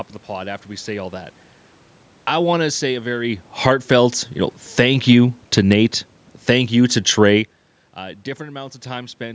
of the pod, after we say all that, I want to say a very heartfelt, you know, thank you to Nate. Thank you to Trey. Uh, different amounts of time spent